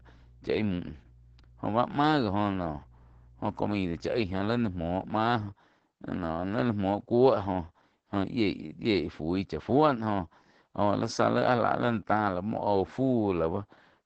cháh íh müh noh, joh báh máh gi joh noh jóh comida cháh aih joh lí ni muoh máh noh muoh cuó joh yíeí fui chá fuó joh-joh lí záh áh li tá lai muoh oh fu laig lá bá